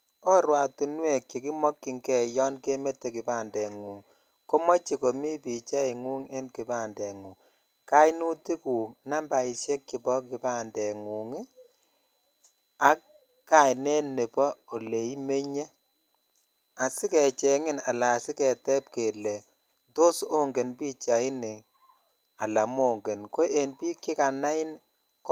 Oratinwek chekimokchingee yon kemete kipandengung komoche komi pichaingung en kipandengung, koinutikuk, nambaidhek chebo kipandengung ii ak kainet nebo oleimenye asikechengin ala asikecheng kele tos onge pichaini alan mongen, ko en bik chekanain